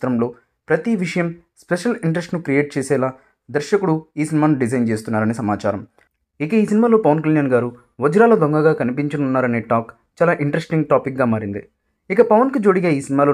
చిత్రంలో ప్రతి విషయం స్పెషల్ ఇంట్రెస్ట్ను క్రియేట్ చేసేలా దర్శకుడు ఈ సినిమాను డిజైన్ చేస్తున్నారని సమాచారం ఇక ఈ సినిమాలో పవన్ కళ్యాణ్ గారు వజ్రాల దొంగగా కనిపించనున్నారనే టాక్ చాలా ఇంట్రెస్టింగ్ టాపిక్గా మారింది ఇక పవన్కి జోడిగా ఈ సినిమాలో